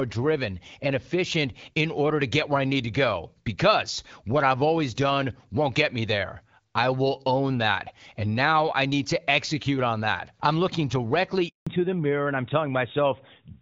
driven and efficient in order to get where I need to go because what I've always done won't get me there. I will own that. And now I need to execute on that. I'm looking directly into the mirror and I'm telling myself,